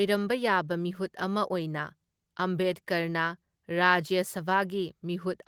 ꯑꯣꯏꯔꯝꯕ ꯌꯥꯕ ꯃꯤꯍꯨꯠ ꯑꯃ ꯑꯣꯏꯅ ꯑꯝꯕꯦꯗꯀꯔꯅ ꯔꯥꯖ꯭ꯌ ꯁꯚꯥꯒꯤ ꯃꯤꯍꯨꯠ